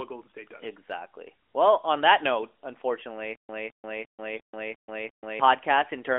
what Golden State does. Exactly. Well, on that note, unfortunately, podcast in